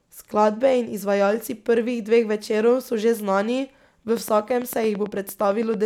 Skladbe in izvajalci prvih dveh večerov so že znani, v vsakem se jih bo predstavilo